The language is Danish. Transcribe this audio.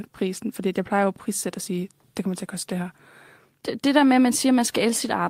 prisen, fordi jeg plejer jo at prissætte og sige, det kommer til at koste det her. Det, det der med, at man siger, at man skal elske sit